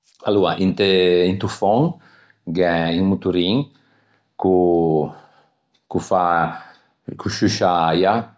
Aloa inte into phon gh'é un motorin ch'o fa ch'o sciuscia äia,